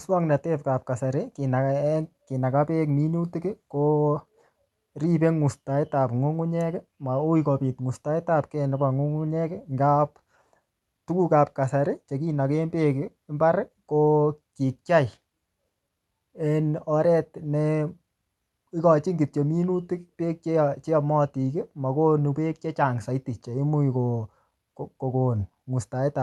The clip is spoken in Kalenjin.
muswaknatet ap kasari, kinaka en, kinaka beek minutik, koribe ng'ustaet apkey nebo ng'ung'unyek. Ngaa tuguk ap kasari, che kinaken beek en mbar, ko kikyai en oret ne ikochin kityo minutik beek che che yamatin. Makonu beek chechang zaidi che imuch ko-kokon ng'ustaet